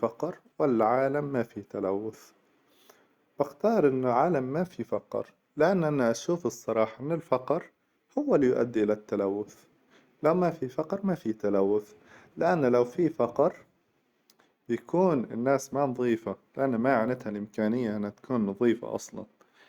فقر، ولا عالم ما في تلوث؟ باختار إنه عالم ما في فقر، لأن أنا نشوف الصراحة إن الفقر هو إللي يؤدي إلى لتلوث، لا ما في فقر ما في تلوث لأن لو في فقر يكون الناس ما نظيفة لأن ماعندها الإمكانية إن تكون نظيفة أصلا،